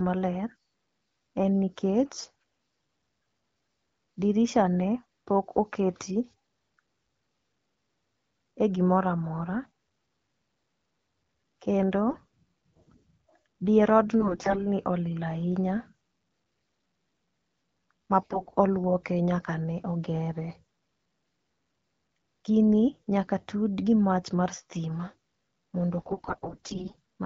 maler en nikech dirisha ne pok oketi e gimora mora kendo dier odno chal ni olil ahinya mapok oluoke nyaka ne ogere. Gini nyaka tud gi mach mar stima mondo koka oti